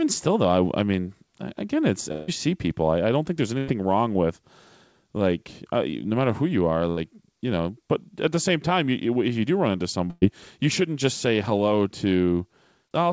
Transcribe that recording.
still though I, I mean again, it's as see people. I, I don't think there's anything wrong with like uh, no matter who you are, like you know. But at the same time, you, if you do run into somebody, you shouldn't just say hello to. I'll